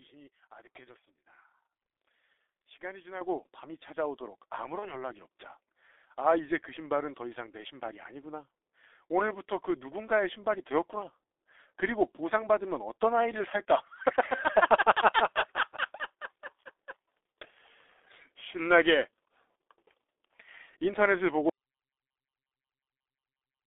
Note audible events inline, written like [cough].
정신이 아득해졌습니다. 시간이 지나고 밤이 찾아오도록 아무런 연락이 없자. 아, 이제 그 신발은 더 이상 내 신발이 아니구나. 오늘부터 그 누군가의 신발이 되었구나. 그리고 보상받으면 어떤 아이를 살까? [laughs] 신나게 인터넷을 보고 학생으로부터